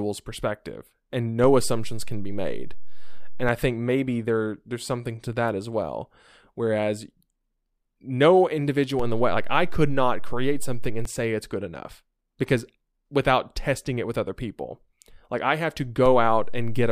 perspective. And no assumptions can be made. And I think maybe there there's something to that as well. Whereas no individual in the way like I could not create something and say it's good enough because without testing it with other people. Like I have to go out and get